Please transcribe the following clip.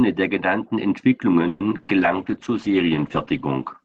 der genannten Entwicklungen gelangte zur Serienfertigung.